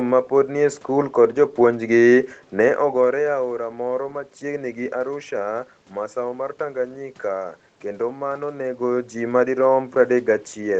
ma pod nie skul kod jopuonjgi, ne ogore e aora moro machiegni gi Arusha, masawa mar Tanganyika, kendo mano ne onego ji ma dirom 31.